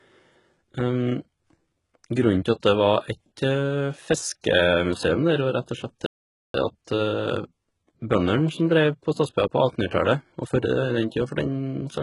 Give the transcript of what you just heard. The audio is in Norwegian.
Grunnen til at det var et fiskemuseum der var rett og slett det at bøndene som dreiv på Stadsbygda på attenhundretallet, og før den tid, for den